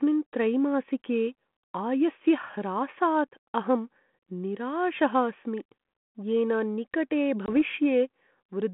त्रैमासिके आयस्य ह्रासात् अहं निराशः अस्मि, येन निकटे भविष्ये